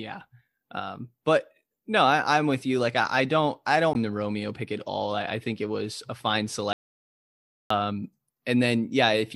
yeah, um, but no, I, am with you. Like I, I, don't I don't the Romeo pick at all. I, I think it was a fine selection. Um, and then yeah, if